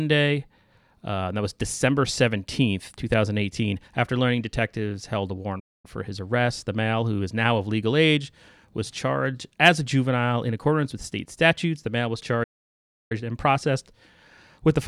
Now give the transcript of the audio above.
Monday. Uh, that was December 17th, 2018. After learning detectives held a warrant for his arrest, the male, who is now of legal age, was charged as a juvenile in accordance with state statutes. The male was charged and processed with the